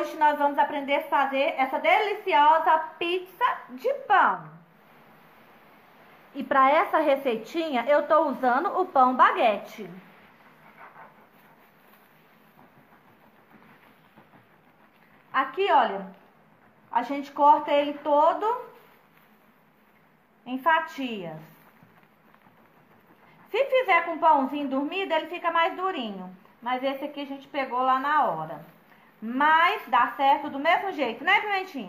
nós vamos aprender a fazer essa deliciosa pizza de pão. E para essa receitinha eu estou usando o pão baguete. Aqui, olha, a gente corta ele todo em fatias fizer com pãozinho dormido, ele fica mais durinho. Mas esse aqui a gente pegou lá na hora. Mas dá certo do mesmo jeito, né, Pimentinha?